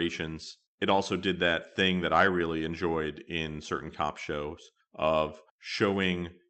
generations, it also did that thing that I really enjoyed in certain cop shows of showing